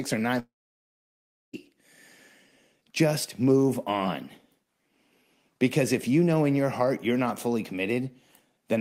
or nine Just move on. Because if you know in your heart you're not fully committed, then